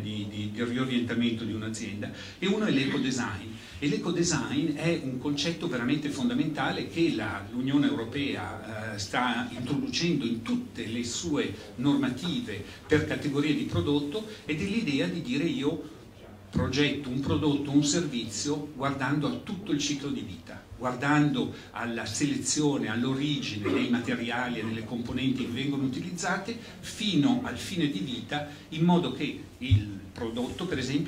di, di, di, riorientamento di un'azienda e uno è l'ecodesign e l'ecodesign è un concetto veramente fondamentale che l'Unione Europea uh, sta introducendo in tutte le sue normative per categorie di prodotto ed è l'idea di dire io progetto un prodotto, un servizio guardando a tutto il ciclo di vita guardando alla selezione, all'origine dei materiali e delle componenti che vengono utilizzate fino al fine di vita in modo che il prodotto per esempio